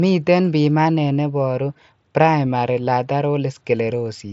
Momiten pimanet neboru primary lateral sclerosis